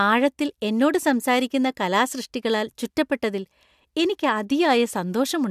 ആഴത്തില്‍ എന്നോട് സംസാരിക്കുന്ന കലാസൃഷ്‌ടികളാൽ ചുറ്റപ്പെട്ടതിൽ എനിക്ക് അതിയായ സന്തോഷമുണ്ട്.